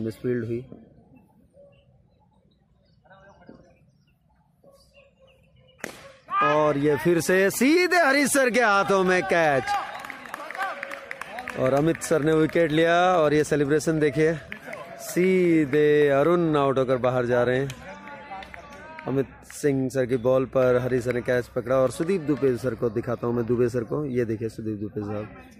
misfield हुई और ये फिर से सीधे हरीश सर के हाथों में कैच और अमित सर ने विकेट लिया और ये सेलिब्रेशन देखिए सीधे अरुण आउट होकर बाहर जा रहे हैं अमित सिंह सर की बॉल पर हरी सर ने कैच पकड़ा और सुदीप दुबे सर को दिखाता हूँ मैं दुबे सर को ये देखे सुदीप दुबे साहब